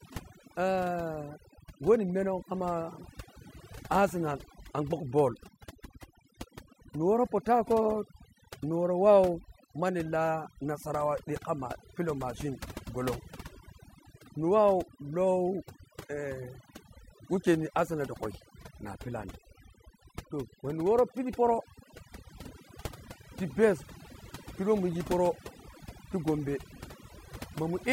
Ta whe ni menou ka arsenal an khu boll ni woro port hycort ni woro waw manni la nasawa ɗhi ka ma, pili machine gholon ni waw lau eh wokeni arsenal tikiu na pilani toh who ni woro piporo ti baze pidi who munyigi poro ti gombe mamu